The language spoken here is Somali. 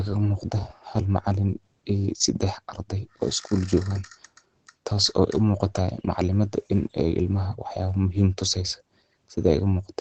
iga muqda hal macalin iyo sedax ardey oo isgul jogan tas oo u muqada macalimada in ee ilmaha wax muhiim ah tuseso seumuqato